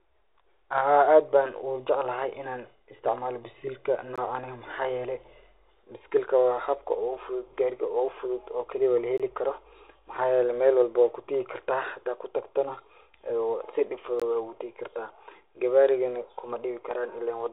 Haa aad ban ujeclahay inan isticmaalo biskilga nocane, Maxa yele biskilka wa habka ogu fudud gaariga ogu fudud oo keliya oo laheli karo maxa yelevMel walbo wad kuteegi kartaa hadad kutagto na si dhib fudud ogu teegi karta, gabaridana kuma dhibi karaan ilen